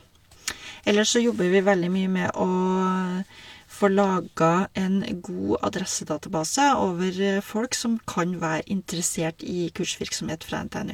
Ellers så jobber vi veldig mye med å få laga en god adressedatabase over folk som kan være interessert i kursvirksomhet fra NTNU.